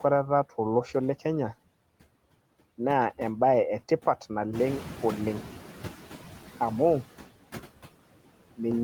enkwatata tolosho le kenya, naa ebae etipat naleng' oleng. amu ninye